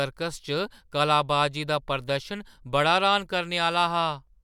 Circus च कलाबाजी दा प्रदर्शन बड़ा र्‌हान करने आह्‌ला हा!